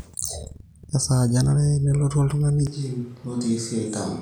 kesaaja enare nelotu oltungani gym lotii esiai dama